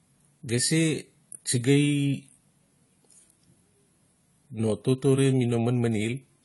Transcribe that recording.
Ge se tsigainno totore mi no manmanel.